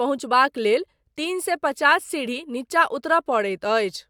पहुँचबाक लेल तीन सए पचास सीढ़ी नीचा उतरय पड़ैत अछि।